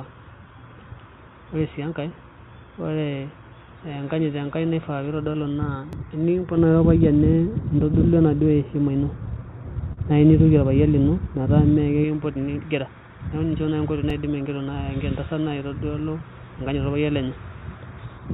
ore sii enkae enkanyit enkae naifaa pee itodolu tinikumpot nai olpayian nindodolu enaduo eshima ino nirukie olpayian lino metaa maikimpoti nigil neeeku ninche nai enkoitoi naidim enkitok entasat aitodolu tolpayian lenye.